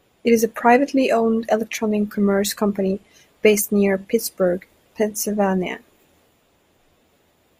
It is a privately owned electronic commerce company based near Pittsburgh, Pennsylvania.